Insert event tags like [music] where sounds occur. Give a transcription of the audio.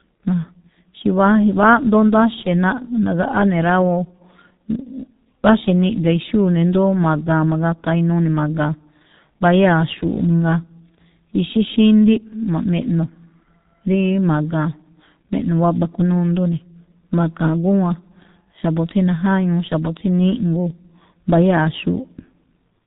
Xí váxe̱, váá, ndóo ndáxe̱ naꞌga̱-nagaꞌá ne̱ rá, o váxe̱ niꞌga̱ ixúu ne̱, ndo̱ó ma̱ga̱a̱, ma̱gata̱a inuu ne̱ ma̱ga̱a̱n, mbayáa̱ xu̱u̱ꞌ mangaa. Ixí xíndíꞌ ma̱ꞌ-mi̱ꞌno̱ [noise] ríí ma̱ga̱a̱n, me̱ꞌno̱ waba kunundo ne̱, ma̱ga̱a̱n gúwan xa̱bo̱ tsí najáñuu, xa̱bo̱ tsí níꞌngo̱o̱, mbayáa xu̱u̱ꞌ.